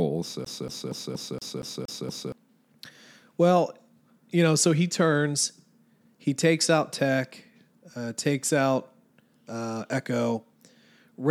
goal. So well, you know, so he turns, he takes out Tech, uh, takes out uh, Echo